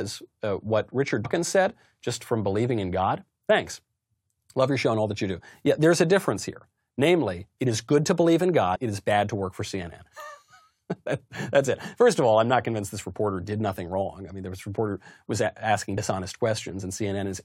as uh, what Richard Dawkins said, just from believing in God? Thanks. Love your show and all that you do. Yeah, there's a difference here. Namely, it is good to believe in God, it is bad to work for CNN. that's it. First of all, I'm not convinced this reporter did nothing wrong. I mean, this reporter was a- asking dishonest questions, and CNN is,